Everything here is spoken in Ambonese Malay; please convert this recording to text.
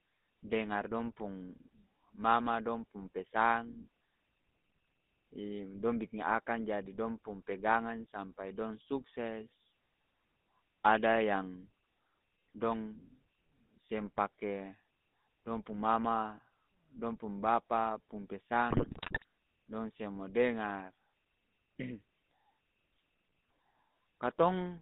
dengar dong pung mama dong pung pesang, i' dong biking akang jadi dong pung pegangan sampai dong sukses, ada yang dong seng pake dong pung mama dong pung bapa pung pesang, dong seng mau dengar katong